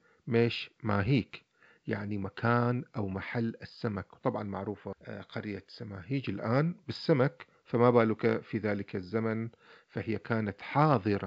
مش ماهيك يعني مكان أو محل السمك طبعا معروفة آه، قرية سماهيج الآن بالسمك فما بالك في ذلك الزمن فهي كانت حاضره